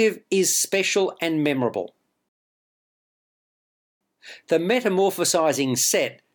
is special and memorable. The metamorphosing set,